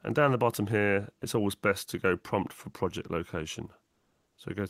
And down the bottom here, it's always best to go prompt for project location. So go